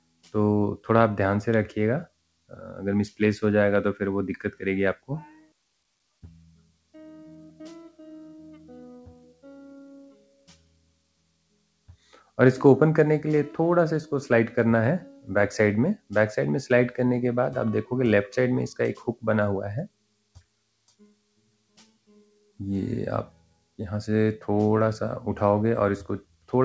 तो थोड़ा आप ध्यान से रखिएगा अगर मिसप्लेस हो जाएगा तो फिर वो दिक्कत करेगी आपको और इसको ओपन करने के लिए थोड़ा सा इसको स्लाइड करना है बैक साइड में बैक साइड में स्लाइड करने के बाद आप देखोगे लेफ्ट साइड में इसका एक हुक बना हुआ है ये आप यहाँ से थोड़ा सा उठाओगे और इसको थोड़ा